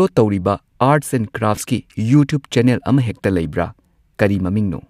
ꯇꯧꯔꯤꯕ arts and ꯀ꯭ꯔꯥꯐꯁꯀꯤ YouTube channel ꯑꯃꯍꯦꯛꯇ ꯂꯩꯕ꯭ꯔ ꯀꯔꯤ ꯃꯃꯤꯡꯅꯣ